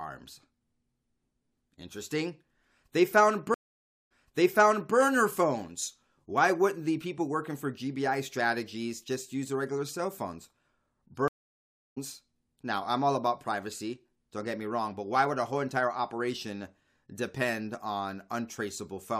Interesting. They found burner phones. Why wouldn't the people working for GBI strategies just use the regular cell phones? Burner phones. Now, I'm all about privacy, don't get me wrong, but why would a whole entire operation depend on untraceable